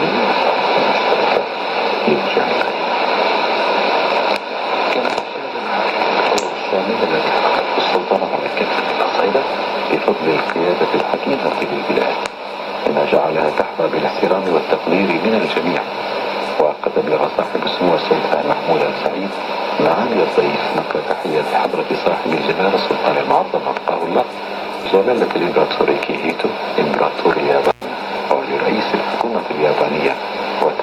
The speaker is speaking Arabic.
التي حققت السلطنة مكة الأصعدة بفضل القيادة الحكيمة للبلاد مما جعلها تحظى بالاحترام والتقدير من الجميع وقد أبلغ صاحب السمو السلطان محمود السعيد معالي الضيف نقل تحية حضرة صاحب الجلالة السلطان المعظم وفقه الله لجلالة الإمبراطور كيهيتو إمبراطور اليابان ولرئيس الحكومة اليابانية